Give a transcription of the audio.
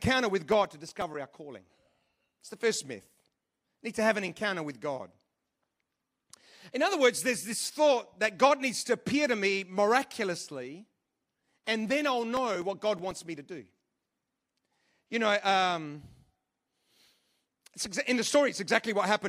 encounter with God to discover our calling. It's the first myth need to have an encounter with God. In other words, there's this thought that God needs to appear to me miraculously, and then I'll know what God wants me to do. You know, um, exa- in the story, it's exactly what happened